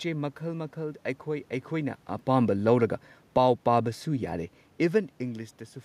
ꯃꯈꯜ ꯃꯈꯜ ꯑꯩꯈꯣꯏ ꯑꯩꯈꯣꯏꯅ ꯑꯄꯥꯝꯕ ꯂꯧꯔꯒ ꯄꯥꯎ ꯄꯥꯕꯁꯨ ꯌꯥꯔꯦ ꯏꯚꯟ ꯏꯪꯂꯤꯁꯇꯁꯨ